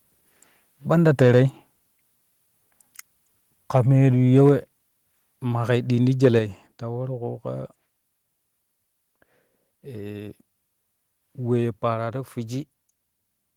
banda terei ka mee ti yuyyo we maƙee diin ti jelei ta warƙo ma wee pararo fwiji